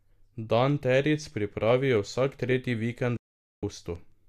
Dan teric pripravijo vsak tretji vikend avgustu.